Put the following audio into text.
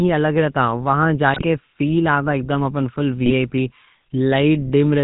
ہی الگ رہتا، وہاں جا کے فیل آتا، ایک دم اپن فل وی آئی پی. لائٹ ڈِم